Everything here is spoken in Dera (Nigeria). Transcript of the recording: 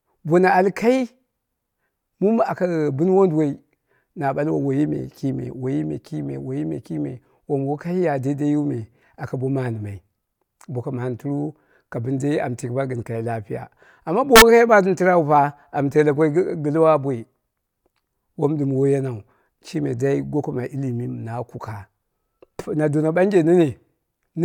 bono al kai mum an bɨn wonduwoi na ɓalwo woiyi me kime, woiyi me kime wom wokai ya deideiyu me aka bo manimai boka mandɨru kabɨni am tikɨma lafiya. Amma bo wokai man dɨrau fa am tele koi kikit gɨlwa amboi, wom ɗɨm woi yenau, dai goko ma gmim na kuka. To na dono ɓanje nene,